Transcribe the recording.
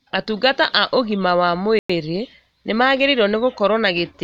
Atungata a ũgima wa mwĩrĩ nĩmagĩrĩirwo nĩgũkorwo na gĩtĩo